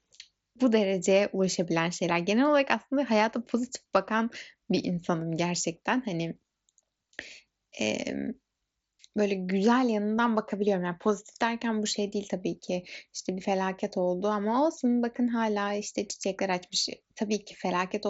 bu dereceye ulaşabilen şeyler. Genel olarak aslında hayata pozitif bakan bir insanım gerçekten. Hani e, böyle güzel yanından bakabiliyorum. Yani pozitif derken bu şey değil tabii ki. İşte bir felaket oldu ama olsun bakın hala işte çiçekler açmış. Tabii ki felaket